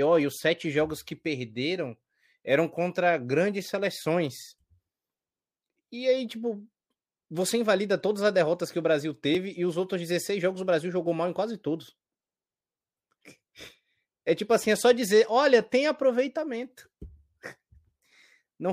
e os sete jogos que perderam eram contra grandes seleções. E aí, tipo, você invalida todas as derrotas que o Brasil teve, e os outros 16 jogos o Brasil jogou mal em quase todos. É tipo assim, é só dizer, olha, tem aproveitamento não